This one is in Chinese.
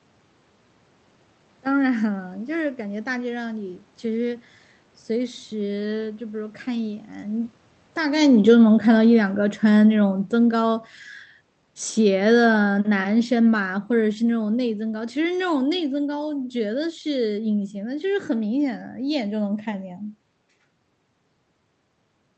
当然了，就是感觉大街上你其实随时就比如看一眼，你大概你就能看到一两个穿那种增高鞋的男生吧，或者是那种内增高。其实那种内增高觉得是隐形的，就是很明显的，一眼就能看见。